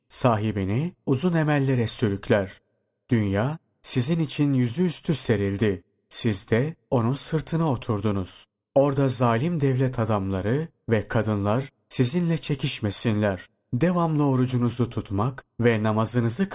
sahibini uzun emellere sürükler. Dünya sizin için yüzüüstü serildi. Siz de onun sırtına oturdunuz. Orada zalim devlet adamları ve kadınlar sizinle çekişmesinler. Devamlı orucunuzu tutmak ve namazınızı